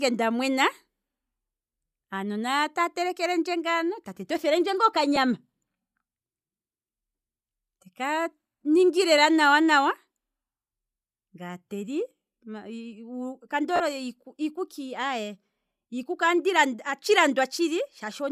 ike nda mwena. aanona taya telekelendje ngaano, he tate ta othelendje ngaa okanyama, teka ningi wala nawa nawa, ngaa teli, kandi hole iikuki, iikuki aye, atshi landwa tshili shaashi